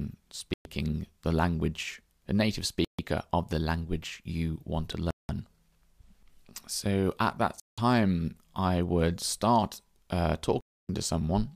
speaking the language, a native speaker of the language you want to learn. So at that time, I would start uh, talking to someone